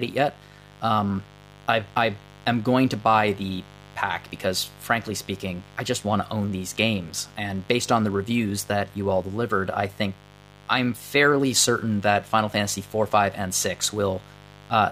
it yet. Um, I, I am going to buy the pack because, frankly speaking, I just want to own these games. And based on the reviews that you all delivered, I think I'm fairly certain that Final Fantasy 4, 5, and 6 will uh,